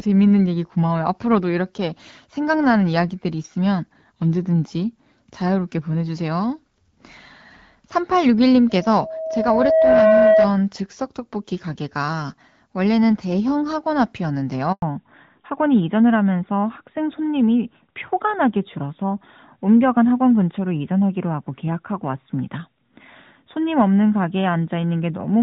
재밌는 얘기 고마워요. 앞으로도 이렇게 생각나는 이야기들이 있으면 언제든지 자유롭게 보내주세요. 3861님께서 제가 오랫동안 해오던 즉석떡볶이 가게가 원래는 대형 학원 앞이었는데요. 학원이 이전을 하면서 학생 손님이 표가 나게 줄어서 옮겨간 학원 근처로 이전하기로 하고 계약하고 왔습니다. 손님 없는 가게에 앉아 있는 게 너무